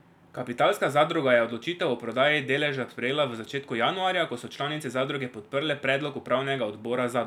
Kapitalska zadruga je odločitev o prodaji deleža sprejela v začetku januarja, ko so članice zadruge podprle predlog upravnega odbora